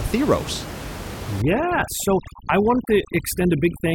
Theros. Yeah, so I want to extend a big thank